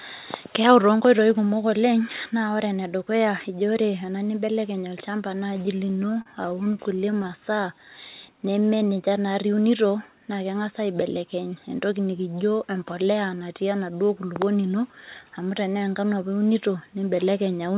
Keyau too nkoitoi kumok oleng naa ore ene dukuya eji wore ena nibelekeny olchamba naaji lino aun kulie masaa neme ninche naari iunito naa kengas aibelekeny etoki nikijo embolea natii enaduo nkulupuoni ino amu tenaa engano apa iunito nitoki nibelekeny aun